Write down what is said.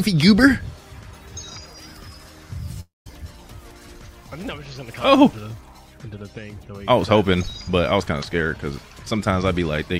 goober? I think that was just in the oh. into the, the I was said. hoping, but I was kind of scared because sometimes I'd be like thinking